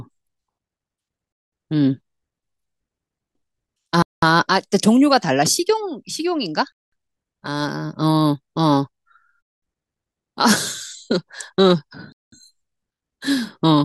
음. 아, 아, 근데 종류가 달라. 식용, 식용인가? 아, 어, 어, 아, 어, 어,